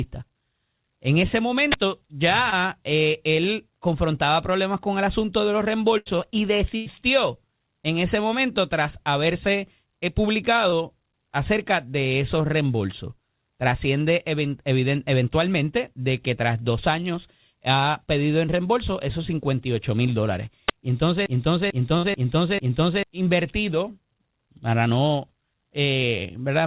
En ese momento ya eh, él confrontaba problemas con el asunto de los reembolsos y desistió en ese momento tras haberse eh, publicado acerca de esos reembolsos. Trasciende eventualmente de que tras dos años ha pedido en reembolso esos 58 mil dólares. entonces, invertido, para no eh, ¿verdad?